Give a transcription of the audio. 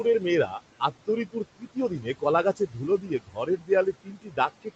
মেয়েরা আদ্যঋতুর তৃতীয় দিনে কলাগাছের ধুলা দিয়ে ঘরের দেয়ালে তিনটি দাগ কেটে